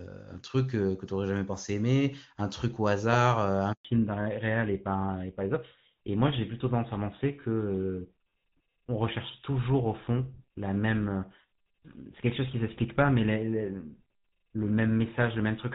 un truc euh, que tu n'aurais jamais pensé aimer, un truc au hasard, un film d'un réel et pas, et pas les autres. Et moi, j'ai plutôt tendance à penser que on recherche toujours au fond la même. C'est quelque chose qui ne s'explique pas, mais le même message, le même truc